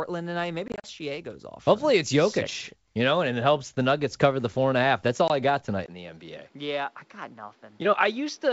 Portland tonight. Maybe SGA goes off. Hopefully it's Jokic, you know, and it helps the Nuggets cover the four and a half. That's all I got tonight in the NBA. Yeah, I got nothing. You know, I used